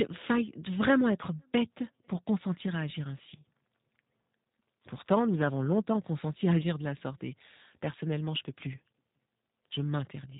faille vraiment être bête pour consentir à agir ainsi. Pourtant, nous avons longtemps consenti à agir de la sorte et personnellement, je ne peux plus. Je m'interdis